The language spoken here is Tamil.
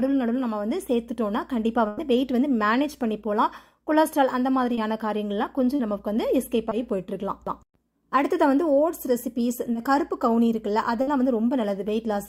நடுவில் நடுவில் நம்ம வந்து சேர்த்துட்டோம்னா கண்டிப்பாக வந்து வெயிட் வந்து மேனேஜ் பண்ணி போகலாம் கொலஸ்ட்ரால் அந்த மாதிரியான காரியங்கள்லாம் கொஞ்சம் நமக்கு வந்து எஸ்கேப் ஆகி போயிட்டுருக்கலாம் தான் அடுத்ததாக வந்து ஓட்ஸ் ரெசிபீஸ் இந்த கருப்பு கவுனி இருக்குல்ல அதெல்லாம் வந்து ரொம்ப நல்லது வெயிட் லாஸ்க்கு